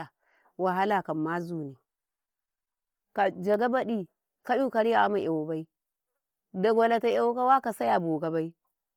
wahakam mazuni ka jaga baɗi ka'yu karyawa ma”yawabai dagwalo ta 'yawowka wa kasai abokabai